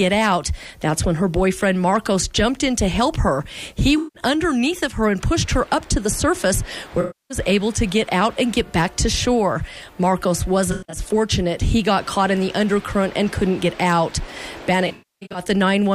get out. That's when her boyfriend Marcos jumped in to help her. He underneath of her and pushed her up to the surface where able to get out and get back to shore. Marcos wasn't as fortunate. He got caught in the undercurrent and couldn't get out. Bannock County got the 911